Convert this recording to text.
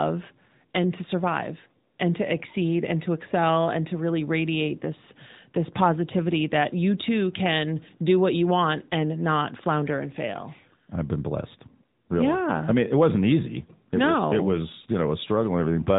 love and to survive and to exceed and to excel and to really radiate this this positivity that you too can do what you want and not flounder and fail. I've been blessed. Really. Yeah. I mean, it wasn't easy. It no. was it was, you know, a struggle and everything, but